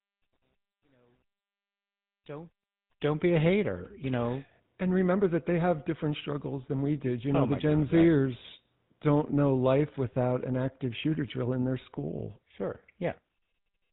us yeah. i think you know don't don't be a hater you know and remember that they have different struggles than we did you know oh the gen God, zers don't know life without an active shooter drill in their school sure yeah